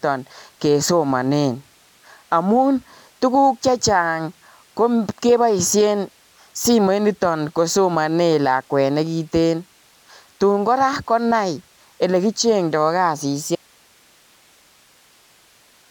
nitoon kesomanen amuun tuguuk che chaang kebaisheen simoit nitoon kesomanen lakwet nekiteen tuun kora konai ele kichengdai kasisiek